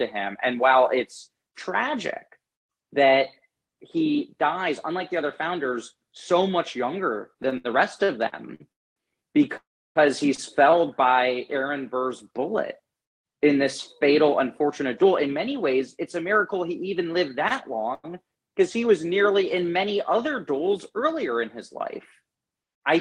to him. And while it's tragic that he dies, unlike the other founders, so much younger than the rest of them because he's felled by Aaron Burr's bullet in this fatal, unfortunate duel. In many ways, it's a miracle he even lived that long because he was nearly in many other duels earlier in his life. I